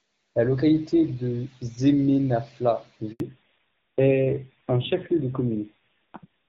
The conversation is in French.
La localité de Zéménafla-V est un chef-lieu de commune.